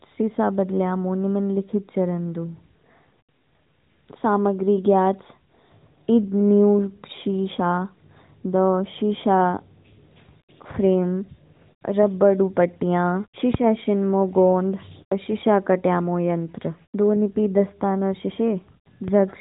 शीशा बदलयामो निम्नलिखित चरण दु, सामगरी गयाच ईद न्यू शीशा दो शीशा फरेम, रबरू पट्टिया, शीशा शेनमो गोन्द, शीशा कट्यामो यंत्र दो नीपी। दस्ताना शे शे जक्च